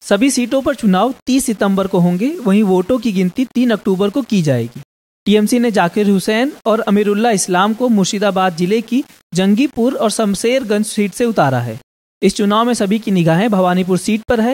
सभी सीटों पर चुनाव 30 सितंबर को होंगे वहीं वोटों की गिनती 3 अक्टूबर को की जाएगी टीएमसी ने जाकिर हुसैन और अमीरुल्ला इस्लाम को मुर्शिदाबाद जिले की जंगीपुर और शमशेरगंज सीट से उतारा है इस चुनाव में सभी की निगाहें भवानीपुर सीट पर है